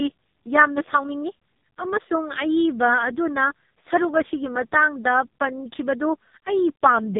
ꯌꯥꯝꯅ ꯁꯥꯎꯅꯤꯡꯉꯤ ꯑꯃꯁꯨꯡ ꯑꯏꯕ ꯑꯗꯨꯅ ꯁꯔꯨꯛ ꯑꯁꯤꯒꯤ ꯃꯇꯥꯡꯗ ꯄꯟꯈꯤꯕꯗꯨ ꯑꯩ ꯄꯥꯝꯗꯦ꯫